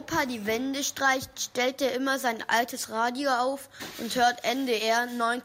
Opa die Wände streicht, stellt er immer sein altes Radio auf und hört NDR neunzig